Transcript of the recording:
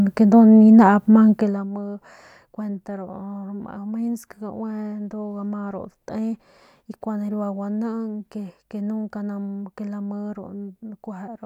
mang ke nami ru mensk gama ru date y kuanariua guanang y nip mjang ke nami ke lami kueje